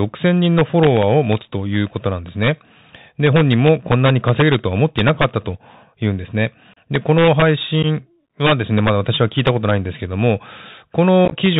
6000人のフォロワーを持つということなんですね。で、本人もこんなに稼げるとは思っていなかったというんですね。で、この配信はですね、まだ私は聞いたことないんですけども、この記事